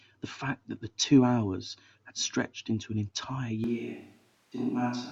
the fact that the two hours had stretched into an entire year didn't matter.